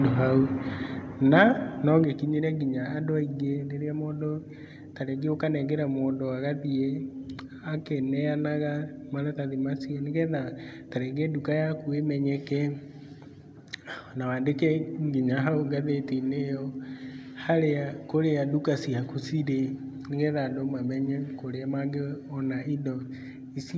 hau. Na no gĩkinyĩre nginya andũ aingĩ rĩrĩa mũndũ, ta rĩngĩ ũkanengera mũndũ agathiĩ akĩneanaga maratathi macio nĩgetha ta rĩngĩ nduka yaku ĩmenyeke, na wandĩke nginya ngathĩti-inĩ ĩyo harĩa kũrĩa nduka ciaku cirĩ, nĩgetha andũ mamenye kũrĩa mangĩona indo icio,